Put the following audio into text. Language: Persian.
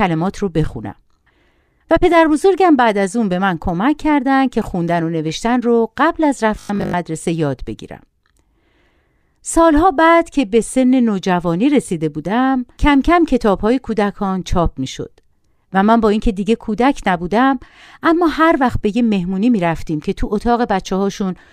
کلمات رو بخونم و پدر بزرگم بعد از اون به من کمک کردن که خوندن و نوشتن رو قبل از رفتن به مدرسه یاد بگیرم سالها بعد که به سن نوجوانی رسیده بودم کم کم کتاب کودکان چاپ می شد و من با اینکه دیگه کودک نبودم اما هر وقت به یه مهمونی میرفتیم که تو اتاق بچه هاشون